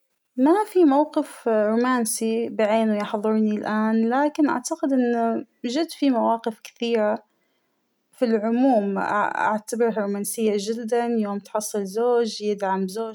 ما فى موقف رومانسى بعينه يحضرنى الآن لكن أعتقد أن جد فى مواقف كثيرة فى العموم أعتبرها رومانسية جدأً ، يوم تحصل زوج يدعم زوجته